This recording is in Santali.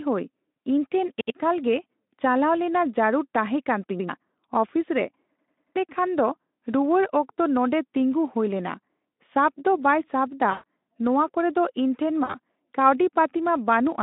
ᱦᱳᱭ ᱤᱧ ᱴᱷᱮᱱ ᱮᱠᱞᱟᱜᱮ ᱪᱟᱞᱟᱣ ᱞᱮᱱᱟ ᱡᱟᱨᱩᱲ ᱛᱟᱦᱮᱸ ᱠᱟᱱ ᱛᱤᱧᱟ ᱹᱚᱯᱷᱤᱥᱨᱮ ᱛᱟᱦᱞᱮ ᱠᱷᱟᱱ ᱫᱚ ᱨᱩᱣᱟᱹᱲ ᱚᱠᱛᱚ ᱱᱚᱸᱰᱮ ᱛᱤᱸᱜᱩ ᱦᱩᱭ ᱞᱮᱱᱟ ᱥᱟᱵ ᱫᱚ ᱵᱟᱭ ᱥᱟᱵ ᱫᱟ ᱱᱚᱣᱟ ᱠᱚᱨᱮᱫ ᱤᱧ ᱴᱷᱮᱱ ᱠᱟᱣᱰᱤ ᱯᱟᱛᱤ ᱢᱟ ᱵᱟᱹᱱᱩᱜᱼᱟᱱ